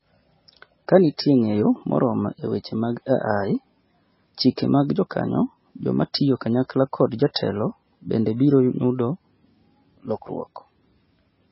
Kanitie ng'eyo moromo eweche mag AI, chike mag jokanyo ,joma tiyo kanyakla kod jotelo bende biro nyudo lokruok.